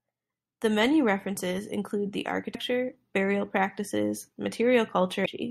The many references include the architecture, burial practices, material culture metallurgy.